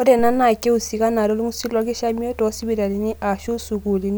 Ore ena naa keihusikanare olngusil olkishamiet toosipitalini aashu sukuuli